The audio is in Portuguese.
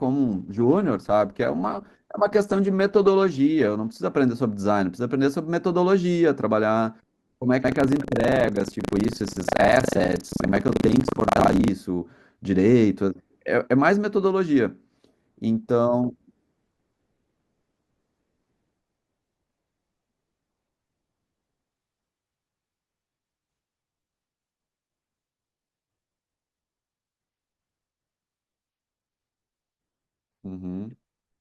como um júnior, sabe? Que é uma, é uma questão de metodologia. Eu não preciso aprender sobre design, eu preciso aprender sobre metodologia, trabalhar como é que as entregas, tipo isso, esses assets, como é que eu tenho que exportar isso direito. É, é mais metodologia. Então, uhum,